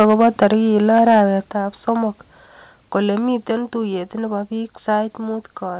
akobo tarik loo arawetap somok kole miite tuiyet nebo piik sait muut karon.